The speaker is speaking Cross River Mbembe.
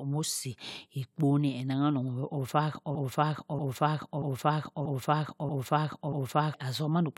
omoh si ikpon eh onangha unong ouah uah azu mahn do